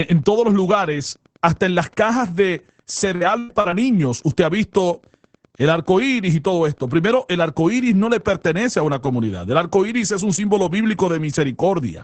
en, todos los lugares, hasta en las cajas de cereales para niños. Usted ha visto el arco iris y todo esto. Primero, el arco iris no le pertenece a una comunidad. El arco iris es un símbolo bíblico de misericordia.